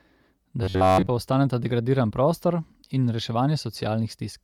Državi pa ostaneta degradiran prostor in reševanje socialnih stisk.